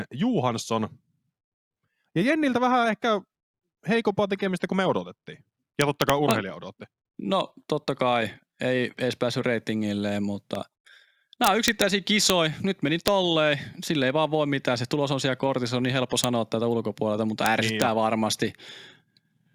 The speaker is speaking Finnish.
Juhansson. Ja Jenniltä vähän ehkä heikompaa tekemistä kuin me odotettiin. Ja totta kai no, urheilija no, odotti. No totta kai, ei edes päässyt reitingilleen, mutta nämä on yksittäisiä kisoja, nyt meni tolleen, sille ei vaan voi mitään, se tulos on siellä kortissa, on niin helppo sanoa tätä ulkopuolelta, mutta ärsyttää niin varmasti